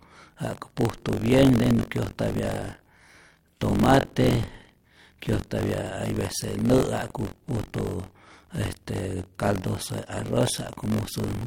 ja'ku pujtu bienh, tejenä kyojtapya tomate, kyojtapya hay vece nä' ja'ku pujtu caldoso je arroz, ja'ku musutä't